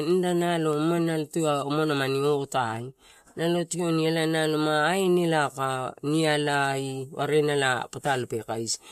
nida umado aman otai nalo tioni elae ma ainelai, aka nialai, uarenalai ma pataio pe kaisi,